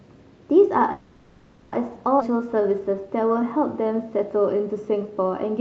these are as all essential services that will help them settle into Singapore and